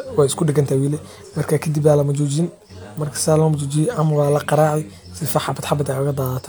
waa isku dhigantay wiile. Marka ki dib eey la majuujin marka isaga la majuujin ama waala qaraacid sidfa xabada xabada ay uga daataan